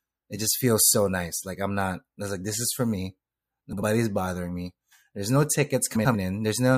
It just feels so nice. Like I'm not. It's like this is for me. Nobody's bothering me. There's no tickets coming in. There's no